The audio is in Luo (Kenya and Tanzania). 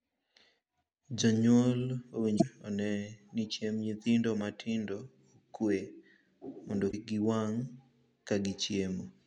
Jonyuol owinjore onee ni chiemb nyithindo matindo okue mondo kik giwang' ka gichiemo.